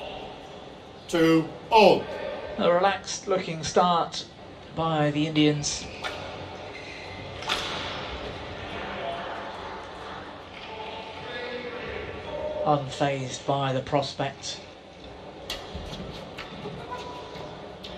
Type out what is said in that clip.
Two all. A relaxed looking start by the Indians. Unfazed by the prospect